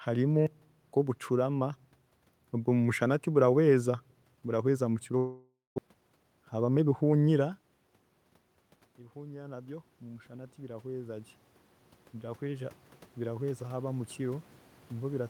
harimu nkobucurama obwe mumushana tiburahweeza, burahweeza mukiro habamu ebihuunyira, ebihuunyira nabyo mumushana tibirahweeza gye, birahweeza birahweeza haaba mukiro, niho biratambura